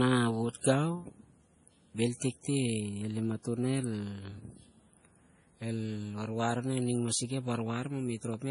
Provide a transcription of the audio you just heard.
nah whot gau, bhel tik ti- alim matol nah i warwar oning masik kamatan warwar mah me't rhop